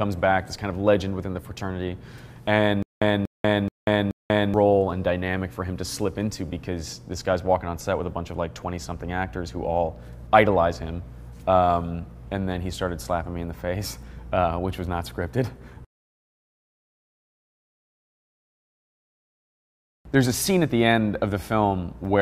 comes back, this kind of legend within the fraternity. And role and dynamic for him to slip into because this guy's walking on set with a bunch of like 20 something actors who all idolize him. Um, and then he started slapping me in the face, uh, which was not scripted. There's a scene at the end of the film where